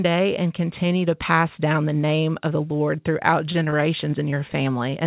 day and continue to pass down the name of the Lord throughout generations in your family.